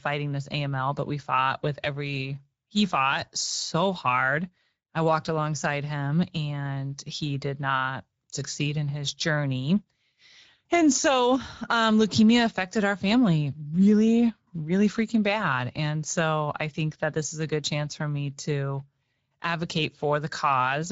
fighting this AML, but we fought with every, he fought so hard. I walked alongside him and he did not succeed in his journey. And so um, leukemia affected our family really, really freaking bad. And so I think that this is a good chance for me to advocate for the cause.